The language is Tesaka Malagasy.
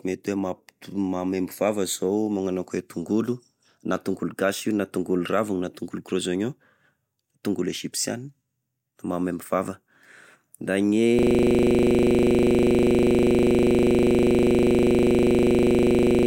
mety hoe mampit- mahamembo vava zap, magnano akone tongolo, na tongolo gasy io na tongolo ravina na tongolo gros oignon, tongolo egyptian, mahamembo vava, da gne